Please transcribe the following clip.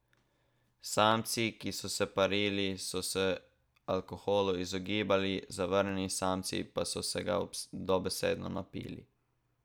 Samci, ki so se parili, so se alkoholu izogibali, zavrnjeni samci pa so se ga dobesedno napili.